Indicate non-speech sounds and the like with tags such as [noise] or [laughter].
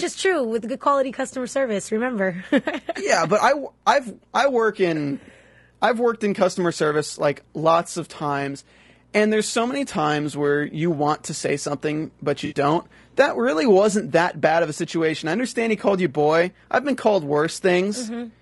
is true with good quality customer service. Remember? [laughs] yeah, but I I've I work in I've worked in customer service like lots of times. And there's so many times where you want to say something, but don't. That really wasn't that bad of a situation. I understand he called you boy. I've been called worse things. Mm-hmm.